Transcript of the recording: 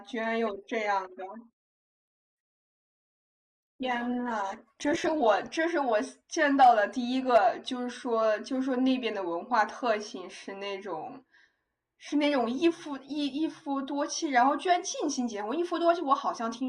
居然有这样的！天呐，这是我这是我见到的第一个，就是说就是说那边的文化特性是那种。是那种一夫一一夫多妻，然后居然近亲结婚。一夫多妻我好像听